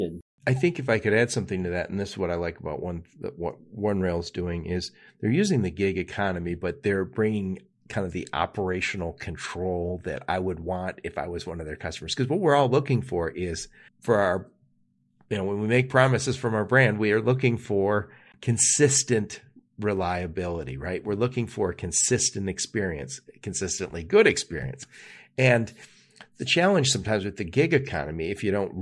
needed. I think if I could add something to that, and this is what I like about one what OneRail's doing is they're using the gig economy, but they're bringing kind of the operational control that I would want if I was one of their customers. Because what we're all looking for is for our, you know, when we make promises from our brand, we are looking for consistent reliability, right? We're looking for a consistent experience, consistently good experience, and the challenge sometimes with the gig economy, if you don't